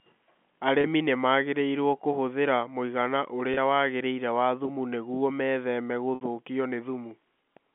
Arĩmi nĩ magĩrĩirũo kũhũthĩra mũigana ũrĩa wagĩrĩire wa thumu nĩguo metheme gũthũkio nĩ thumu.